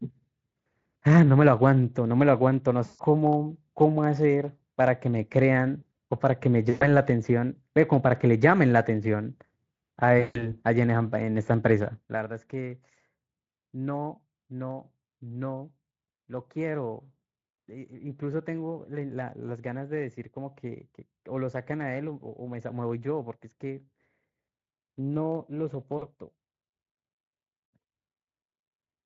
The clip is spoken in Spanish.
ah, no me lo aguanto, no me lo aguanto, no cómo, cómo hacer para que me crean o para que me llamen la atención, eh, como para que le llamen la atención a él allá en, esa- en esta empresa. La verdad es que No, no, no, lo quiero. I- Incluso tengo le- la- las ganas de decir como que, que o lo sacan a él o, o me, sa- me voy yo, porque es que no lo soporto.